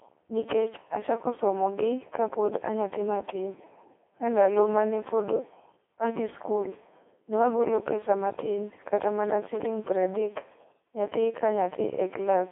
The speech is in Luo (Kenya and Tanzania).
Nikech achako somo gi kapod anyathi matin. Ka ndalo mane pod adhi skul, ne wagolo pesa matin, kata mana siling' pradek, nyathi ka nyathi e klas.